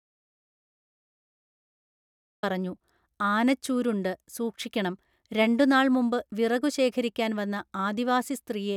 പറഞ്ഞു ആനച്ചൂരുണ്ട് സൂക്ഷിക്കണം രണ്ടു നാൾ മുമ്പ് വിറകു ശേഖരിക്കാൻ വന്ന ആദിവാസി സ്ത്രീയെ